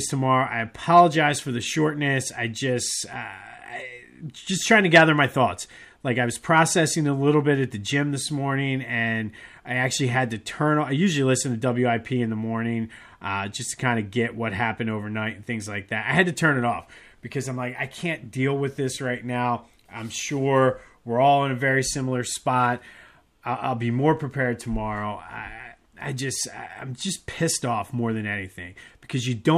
tomorrow. I apologize for the shortness. I just, uh, I, just trying to gather my thoughts like I was processing a little bit at the gym this morning, and I actually had to turn. I usually listen to WIP in the morning, uh, just to kind of get what happened overnight and things like that. I had to turn it off because I'm like, I can't deal with this right now. I'm sure we're all in a very similar spot. I'll, I'll be more prepared tomorrow. I, I just I'm just pissed off more than anything because you don't